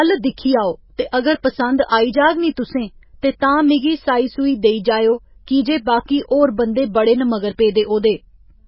कल दिक्खी आओ ते अगर पसन्द आई जाह्‌ग नी तुसें ते तां मिगी साई सुई देई जाएओ की जे बाकी होर बंदे बड़े न मगर पेदे ओह्दे